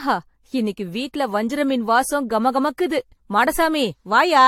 ஆஹா , இன்னைக்கு வீட்லே வஞ்சரம் மீன் வாசம் கம கமக்குத்து , மாடசாமி வாயா,